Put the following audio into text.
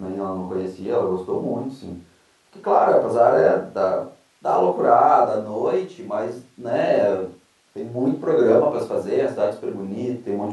Ela não conhecia, ela gostou muito, sim. Porque, claro, apesar é da, da loucurada à noite, mas, né, tem muito programa para se fazer, a cidade é super bonita, tem um monte